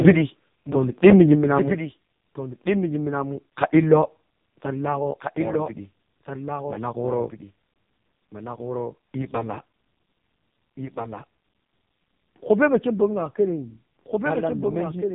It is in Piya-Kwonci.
mu lati pidhi to nhi dhimmigi munamun kha illoh khan sadhi lagho khan woron pidhi ma lahgho woro yhi balba khupuphebu khe momi məa khedhen balla nhi meng